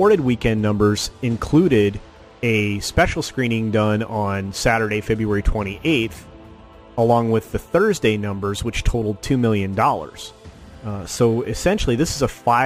weekend numbers included a special screening done on Saturday, February 28th, along with the Thursday numbers, which totaled $2 million. Uh, so essentially, this is a